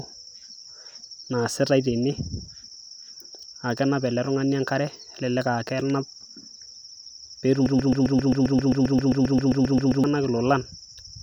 naasitai tene naa kenap ele tung'ani enkare, kelelek aa kenap pee etumoki iltung'anak ilolan